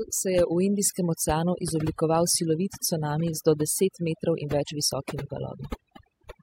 se je v Indijskem oceanu izoblikoval silovit cunami z do deset metrov in več visokimi valovi.